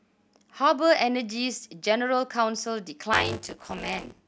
harbour Energy's general counsel declined to comment